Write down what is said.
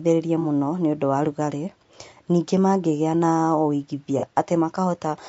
mũno nĩũndũ wa rugarĩ, ningĩ mangĩgĩa na wũigithia atĩ makahota,